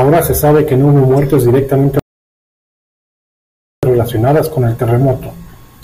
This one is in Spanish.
ahora se sabe que no hubo muertes directamente relacionadas con el terremoto.